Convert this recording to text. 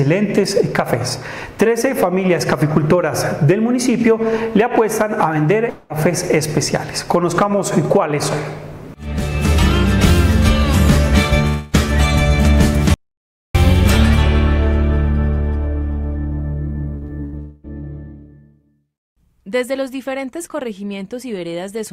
excelentes cafés. 13 familias caficultoras del municipio le apuestan a vender cafés especiales. Conozcamos cuáles son. Desde los diferentes corregimientos y veredas de